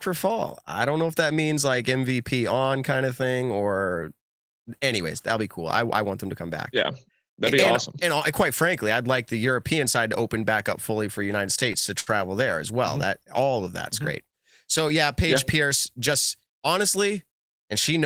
for fall. I don't know if that means like MVP on kind of thing or, anyways, that'll be cool. I, I want them to come back. Yeah. That'd be and, awesome. And, and, quite frankly, I'd like the European side to open back up fully for United States to travel there as well. Mm-hmm. That all of that's mm-hmm. great. So yeah, Paige yeah. Pierce just honestly, and she